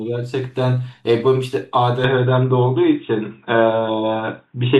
gerçekten e, benim işte ADHD'm de olduğu için e, bir